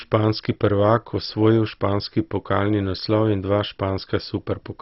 španski prvak, osvojil španski pokalni naslov in dva španska superpokala.